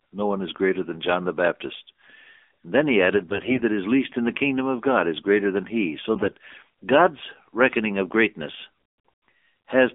no one is greater than John the Baptist. And then he added, But he that is least in the kingdom of God is greater than he, so that God's reckoning of greatness has